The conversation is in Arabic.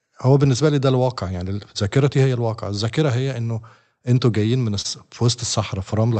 هو بالنسبه لي ده الواقع يعني ذاكرتي هي الواقع الذاكره هي انه انتوا جايين من الس... في وسط الصحراء في رمله